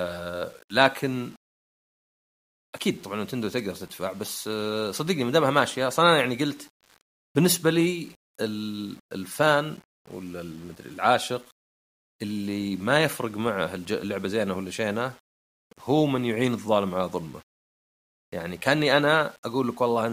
آه لكن اكيد طبعا نتندو تقدر تدفع بس آه صدقني ما دامها ماشيه اصلا انا يعني قلت بالنسبه لي الفان ولا المدري العاشق اللي ما يفرق معه اللعبه زينه ولا شينه هو من يعين الظالم على ظلمه يعني كاني انا اقول لك والله